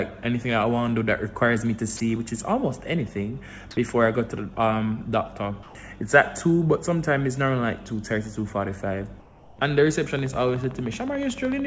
anything that I want to do that requires me to see, which is almost anything, before I go to the um doctor. It's at 2, but sometimes it's normally like 2.30, 2.45. And the receptionist always said to me, Shamar, you're still in here.